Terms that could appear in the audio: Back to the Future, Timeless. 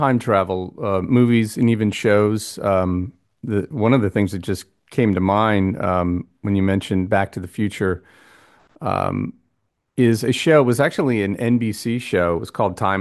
time travel uh, movies and even shows. Um, the one of the things that just came to mind um, when you mentioned Back to the Future. Um, is a show was actually an NBC show. It was called Timeless,